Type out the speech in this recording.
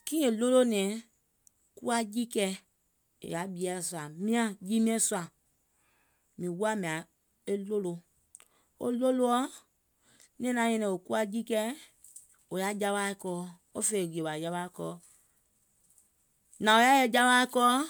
kiìŋ è ɗolònɛ̀ɛŋ kuwa jiikɛ̀ɛ è yaà ɓieɛ̀ sùà, miàŋ jii miɛ̀ŋ sùà, mìŋ woà mìȧŋ e ɗòlo. Wo ɗòloɔ̀, nɛ̀ɛ̀ŋ naŋ nyɛ̀nɛ̀ŋ kuwa jiikɛ̀ɛ, wo yaà jawaì kɔɔ, wo fè yèwà jawaì kɔɔ. Nààŋ wò yaà yɛɛ jawaì kɔɔ,